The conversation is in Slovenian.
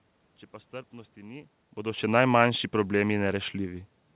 Če pa strpnosti ni, bodo še najmanjši problemi nerešljivi.